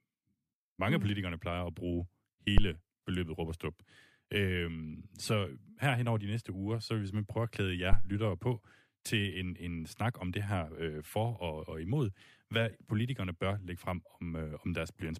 mange af mm. politikerne plejer at bruge hele beløbet råb og stup. Øhm, så her hen over de næste uger, så vil vi simpelthen prøve at klæde jer lyttere på til en, en snak om det her øh, for og, og imod, hvad politikerne bør lægge frem om, øh, om deres blyantspenge.